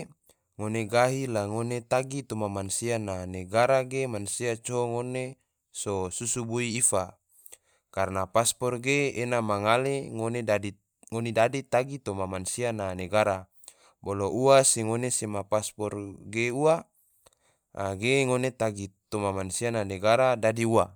ngone gahi la ngone tagi toma mansia na negara ge, mansia coho ngone so susu bui ifa, karna pasport ge ena ma ngale ngone dadi tagi toma mansia na negara, bolo ua se ngone sema pasport ge ua, a ge ngone tagi toma mansia na negara dadi ua